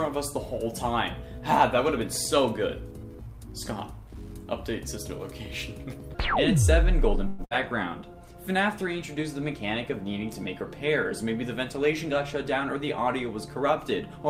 of us the whole time. Ha, ah, that would have been so good. Scott, update sister location. and seven golden background. FNAF 3 introduced the mechanic of needing to make repairs. Maybe the ventilation got shut down or the audio was corrupted, or